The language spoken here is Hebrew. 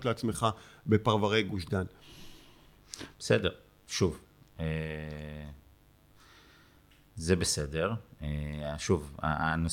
לעצמך בפרברי גוש דן. בסדר, שוב. אה... זה בסדר. אה, שוב, הנושא